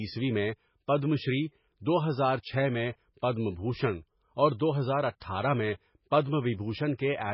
عیسوی میں پدم شری دو ہزار چھ میں پدم بھوشن اور دو ہزار اٹھارہ میں پدم وبھوشن کے